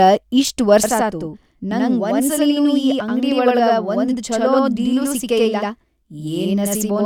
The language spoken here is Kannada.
ಇಷ್ಟ್‌ ವರ್ಸಾತು ನಂಗ್‌ ವಂದ್ಸಲಿನೂ ಈ ಅಂಗ್ಡೀ ವಳಗ ವಂದೂ ಛಲೋ ಡೀಲ್ ಸಿಕ್ಕೇಯಿಲ್ಲಾ, ಯೇನ್‌ ನಸೀಬೊ